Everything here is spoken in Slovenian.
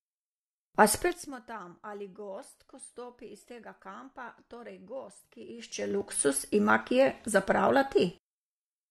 A spet smo tam, ali gost, ko stopi iz tega kampa, torej gost, ki išče luksuz, ima kje zapravljati?